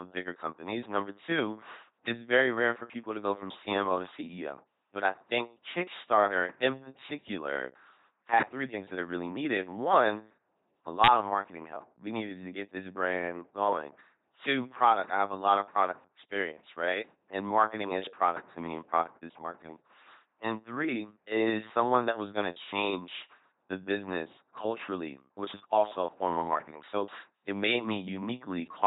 bigger companies. Number two, it's very rare for people to go from CMO to CEO. But I think Kickstarter in particular had three things that it really needed. One, a lot of marketing help. We needed to get this brand going. Two, product. I have a lot of product experience, right? And marketing is product to me, and product is marketing. And three is someone that was going to change the business culturally, which is also a form of marketing. So it made me uniquely